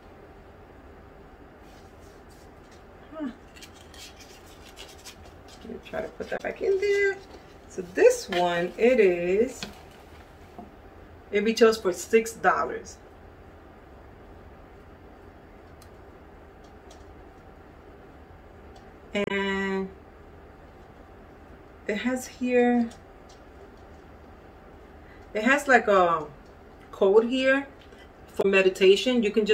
huh. try to put that back in there so this one it is it retails for $6. And it has here, it has like a code here for meditation. You can